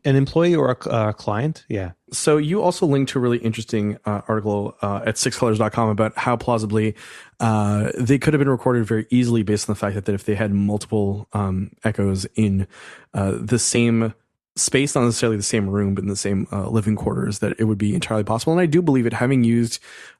an employee or a, client yeah so you also linked to a really interesting uh, article uh, at sixcolors.com about how plausibly uh, they could have been recorded very easily based on the fact that, that if they had multiple um, echoes in uh, the same space not necessarily the same room but in the same uh, living quarters that it would be entirely possible and i do believe it having used